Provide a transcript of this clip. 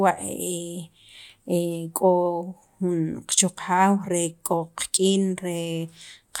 wa k'o jun chu qajaaw k'o qak'in